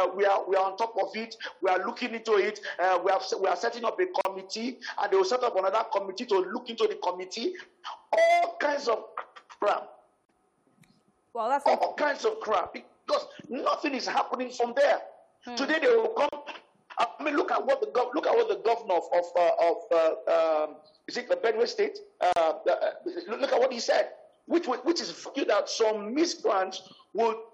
we are we are on top of it. We are looking into it. Uh, we have we are setting up a committee, and they will set up another committee to look into the committee. All kinds of crap. Well, that's all kinds of crap because nothing is happening from there. Mm. Today they will come I mean, look at what the gov- look at what the governor of, of, uh, of uh, um, is it the Benue State? Uh, uh, look at what he said, which which is that some miscreants will